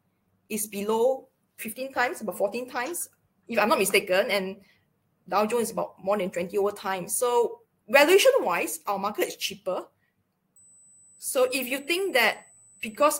is below 15 times, about 14 times, if I'm not mistaken, and Dow Jones is about more than 20 over time. So valuation wise, our market is cheaper. So if you think that because